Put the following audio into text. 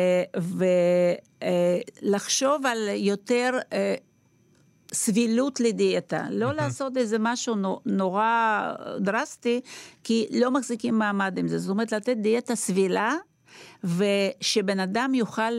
ולחשוב אה, על יותר אה, סבילות לדיאטה, לא mm-hmm. לעשות איזה משהו נורא דרסטי, כי לא מחזיקים מעמד עם זה. זאת אומרת, לתת דיאטה סבילה. ושבן אדם יוכל